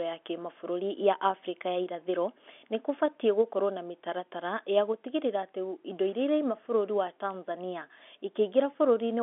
ya kĩmabũrũri ya Afrika ya irathĩro, nĩ kũbatĩĩ gũkorwo na mĩtaratara ya gũtigĩrĩra atĩ indo iria irauma bũrũri wa Tanzania, ikĩingira bũrũri-inĩ